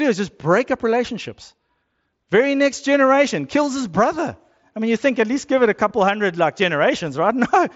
do is just break up relationships. Very next generation kills his brother. I mean, you think at least give it a couple hundred like generations, right? No,